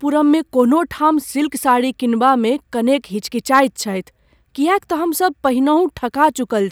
कोनो ठाम सिल्क साड़ी किनबामे कनेक हिचकिचाइत छथि किएक तँ हमसब पहिनहुँ ठका चुकल